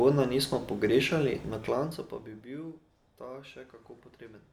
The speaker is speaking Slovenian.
pogona nismo pogrešali, na klancu pa bi bil ta še kako potreben.